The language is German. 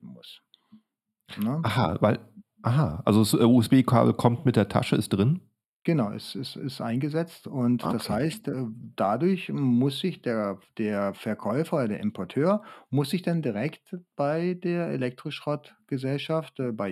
muss. Ne? Aha, weil, aha, also das äh, USB-Kabel kommt mit der Tasche, ist drin? Genau, es ist ist eingesetzt und das heißt, äh, dadurch muss sich der der Verkäufer oder der Importeur muss sich dann direkt bei der Elektroschrottgesellschaft, äh, bei